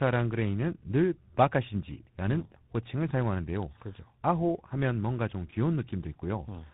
랑그레이는 늘 바카신지라는 어. 호칭을 사용하는데요. 그죠. 아호 하면 뭔가 좀 귀여운 느낌도 있고요. 어.